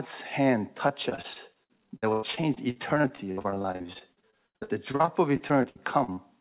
hand touch us that will change eternity of our lives. Let the drop of eternity come